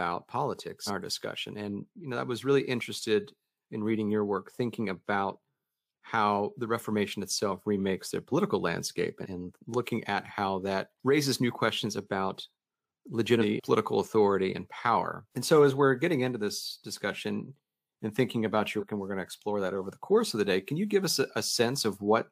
about politics our discussion, and you know I was really interested in reading your work, thinking about how the Reformation itself remakes their political landscape and looking at how that raises new questions about legitimacy, political authority, and power. And so, as we're getting into this discussion and thinking about your and we're going to explore that over the course of the day, can you give us a, a sense of what